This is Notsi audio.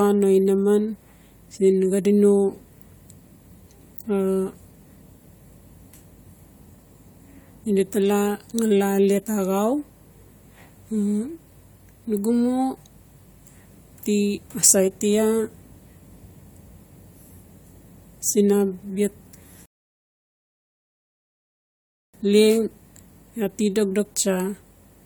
no inaman siin xadi no di tala ngali la alet axau nugu mo ti asaiti iaa sin abia leng iaa ti dokdok tsa.